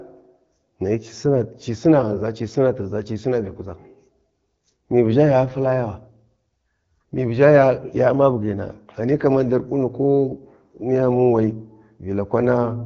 na’ai ci Sinna ghanʒa ci sinna tirʒa ci Sina vyikuʒa, mi bu ʒha ya filayawa, mi bu ʒha ya Umma buglyina, ghani Ltharƙuna ko niya munwai, Vilakwana